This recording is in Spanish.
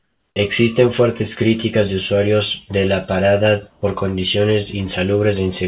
Existen fuertes críticas de usuarios de la parada por condiciones insalubres e